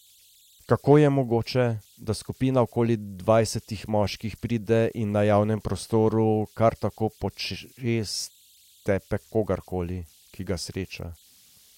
Kako je mogoče, da skupina okoli dvajsetih moških pride in na javnem prostoru kar tako počez tepe kogarkoli, ki ga sreča?